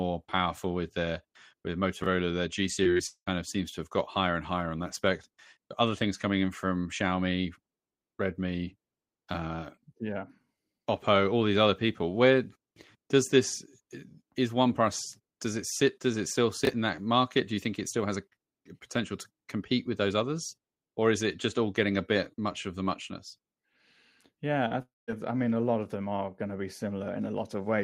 more powerful with their with Motorola. Their G series is kind of seems to have got higher and higher on that spec. Other things coming in from Xiaomi, Redmi, uh, yeah, Oppo, all these other people. Where does this is OnePlus? Does it sit? Does it still sit in that market? Do you think it still has a potential to compete with those others, or is it just all getting a bit much of the muchness? Yeah, I it's. I mean, a lot of them are going to be similar in a lot of ways,